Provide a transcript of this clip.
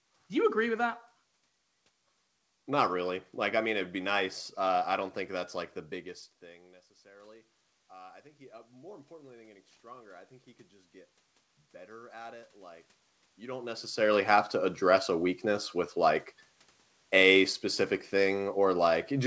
Do you agree with that? Not really. Like, I mean, it'd be nice. Uh, I don't think that's like the biggest thing necessarily. Uh, I think he, uh, more importantly than getting stronger, I think he could just get better at it. Like, you don't necessarily have to address a weakness with like – a specific thing or like